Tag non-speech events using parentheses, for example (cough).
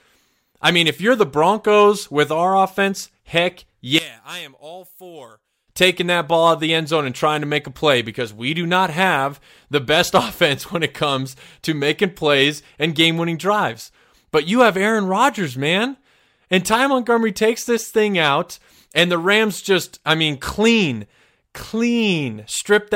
I mean, if you're the Broncos with our offense, heck yeah, I am all for taking that ball out of the end zone and trying to make a play because we do not have the best (laughs) offense when it comes to making plays and game winning drives. But you have Aaron Rodgers, man. And Ty Montgomery takes this thing out, and the Rams just, I mean, clean, clean, strip